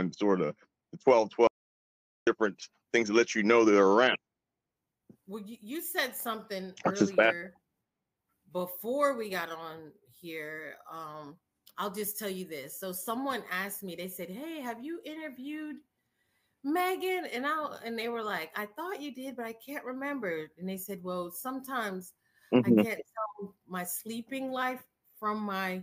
sort the, the 1212s different things that let you know they're around. Well, you, you said something that's earlier before we got on here. Um, I'll just tell you this. So someone asked me, they said, Hey, have you interviewed Megan and I and they were like, I thought you did, but I can't remember. And they said, Well, sometimes mm-hmm. I can't tell my sleeping life from my